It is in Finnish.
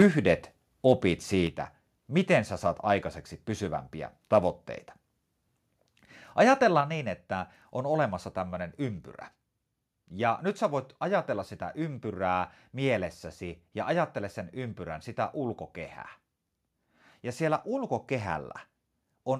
yhdet opit siitä, miten sä saat aikaiseksi pysyvämpiä tavoitteita. Ajatellaan niin, että on olemassa tämmöinen ympyrä. Ja nyt sä voit ajatella sitä ympyrää mielessäsi ja ajattele sen ympyrän sitä ulkokehää. Ja siellä ulkokehällä on